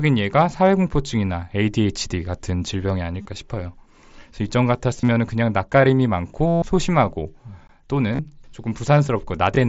예가 사회공포증이나 ADHD 같은 질병이 아닐까 싶어요. 그래서 이점 같았으면 그냥 낯가림이 많고 소심하고 또는 조금 부산스럽고 나대는